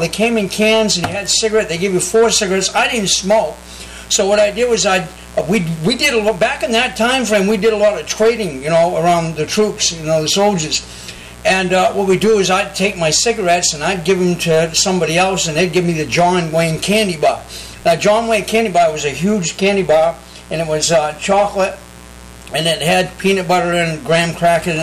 they came in cans and you had cigarette. They gave you four cigarettes. I didn't smoke. So what I did was I uh, we we did a lot, back in that time frame we did a lot of trading, you know, around the troops, you know, the soldiers. And uh, what we do is I'd take my cigarettes and I'd give them to somebody else, and they'd give me the John Wayne candy bar. Now John Wayne candy bar was a huge candy bar, and it was uh, chocolate, and it had peanut butter and graham crackers